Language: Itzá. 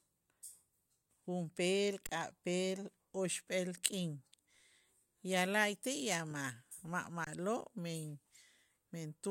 junp'eel, ka'p'eel, oxp'eel k'in ya la'ayti' ya ma' ma' ma'lo' men men